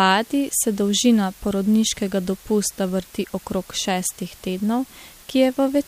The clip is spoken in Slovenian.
navadi se dolžina porodniškega dopusta vrti okrog šestih tednov, ki je v